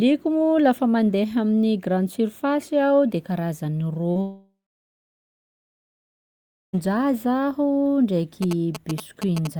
viliko lafa mandeha amin'ny grande surface aho de karazany roy: mofon-jaza aho ndreky biscuitn-jaza.